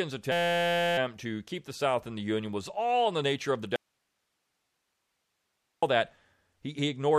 attempt to keep the South in the Union was all in the nature of the that. He, he ignores